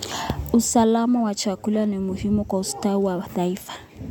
Usalama wa chakula ni muhimu kwa ustawi wa taifa.